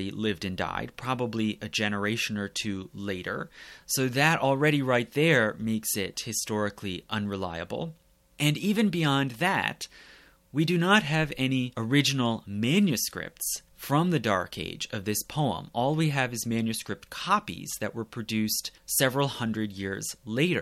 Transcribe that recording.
lived and died, probably a generation or two later. So that already right there makes it historically unreliable. And even beyond that, we do not have any original manuscripts from the Dark Age of this poem. All we have is manuscript copies that were produced several hundred years later,